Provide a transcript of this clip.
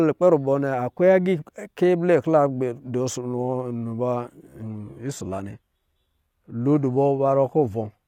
lukpɛ rubɔ nnɛ agake blɛ kɔ̄ la dɔ ɔsɔ̄ nɔ, nsɔ̄ ba ɔ̄sɔ la na nnɛ. Lo dɔ̄ bɔ ba rɔɔ kɔ̄ vɔ,